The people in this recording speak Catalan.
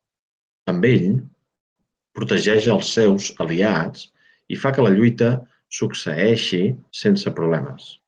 Amb ell, protegeix als seus aliats i fa que la lluita succeeixi sense problemes.